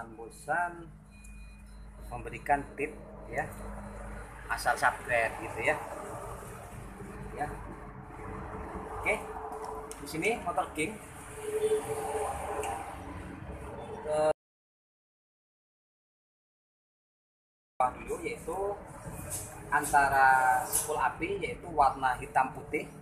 bosan-bosan memberikan tip ya. Asal subscribe gitu ya. Ya. Oke. Di sini motor King. Eh, bawah dulu yaitu antara sepul api yaitu warna hitam putih